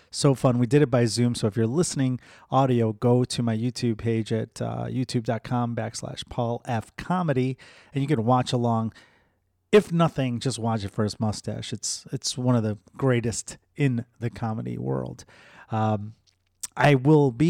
So fun. We did it by Zoom. So if you're listening audio, go to my YouTube page at uh, youtube.com backslash Paul F. Comedy and you can watch along. If nothing, just watch it for his mustache. It's, it's one of the greatest in the comedy world. Um, I will